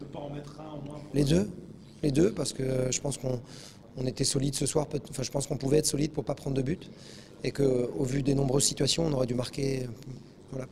ne pas en mettre un au moins Les deux les deux parce que euh, je pense qu'on était solide ce soir. Enfin, je pense qu'on pouvait être solide pour ne pas prendre de but et qu'au vu des nombreuses situations, on aurait dû marquer euh,